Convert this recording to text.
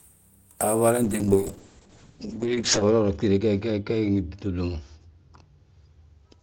Waabo hala ntég bo, gwili gsabadoor gtida gee- gee ngi tùmli mo.